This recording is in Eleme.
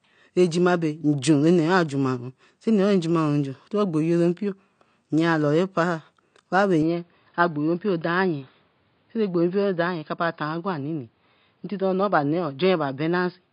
ra juma bae aju rah ju ma ru. Nonu jima nju tuma gbo oro mpio yea lora papara kra bae nye mpio dae nye kabe gbo mpio dae nye. sorro gbo mpio dae yen kapa tan gwan nini ntito raba neere ajone abenansi.